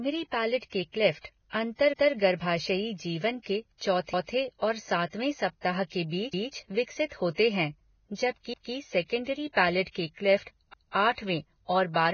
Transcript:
palette के cleft अंतर्गर्भाशयी जीवन के चौथे और सातवें सप्ताह के बीच विकसित होते हैं जबिक सेकेंडरी पैलेट के क्लेफ़्ट आठवें और